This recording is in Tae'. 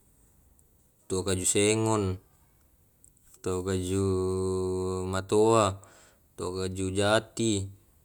to kaju sengon, to kaju matua, to kaju jati,